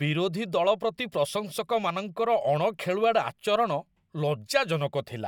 ବିରୋଧୀ ଦଳ ପ୍ରତି ପ୍ରଶଂସକମାନଙ୍କର ଅଣଖେଳୁଆଡ଼ ଆଚରଣ ଲଜ୍ଜାଜନକ ଥିଲା।